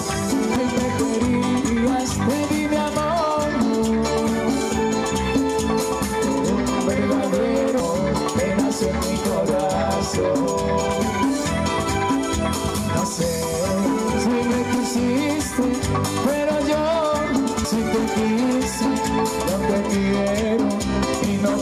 te querías, te mi amor. Un verdadero amor, me en mi corazón. No sé si me quisiste, pero yo, si te quise, yo te quiero y no